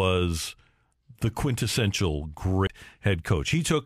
was the quintessential great head coach. He took